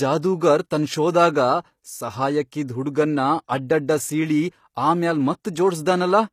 ಜಾದೂಗಾರ್ ತನ್ ಷೋದಾಗ ಸಹಾಯಕ್ಕಿದ್ ಹುಡ್ಗನ್ನ ಅಡ್ಡಡ್ಡ ಸೀಳಿ ಆಮ್ಯಾಲ್ ಮತ್ ಜೋಡಸ್ದಾನಲ..